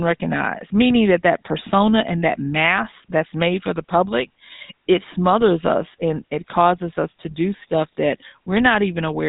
recognize meaning that that persona and that mask that's made for the public it smothers us and it causes us to do stuff that we're not even aware